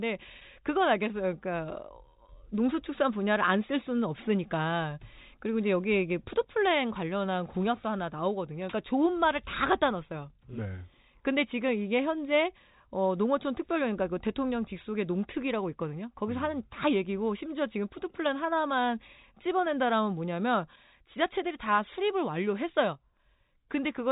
그건 알겠어요. 그러니까, 농수축산 분야를 안 쓸 수는 없으니까. 그리고 이제 여기에 이게 푸드플랜 관련한 공약도 하나 나오거든요. 그러니까 좋은 말을 다 갖다 놨어요 네. 근데 지금 이게 현재 어, 농어촌 특별령, 그러니그 대통령 직속의 농특이라고 있거든요. 거기서 하는 다 얘기고, 심지어 지금 푸드플랜 하나만 찝어낸다라면 뭐냐면, 지자체들이 다 수립을 완료했어요. 근데 그거를